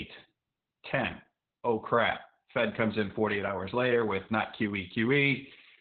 10. Oh crap. Fed comes in 48 hours later with not QE, QE,